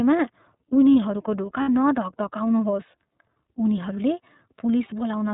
उनीहरूको ढोका नढकढकाउनुहोस्। उनीहरूले पुलिस बोलाउन